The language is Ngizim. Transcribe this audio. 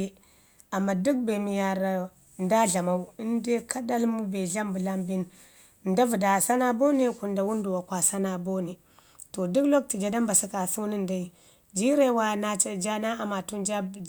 amman dək minda dlamau inde ka ɗalmi be dlamu bəlan bi nən nda vəda aa sa naa bone kun nda wənduwo kwa sa naa bone. To dək lakwtu jo da mbasu kaasu nən dai, jiirrewa ja naa amatu